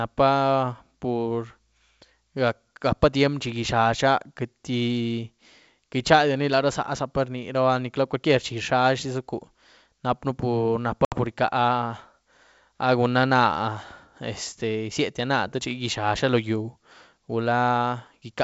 napa pur gap'áh tyiem chi ichaxia, queity-queity di ichadiani lará zá zapa rniraba gic'za cualquier chi rchiazdizucu, nap'ën pur, napá por icá, ah guna náh este izietyia náh techi ichiazia loóh yúh gula icá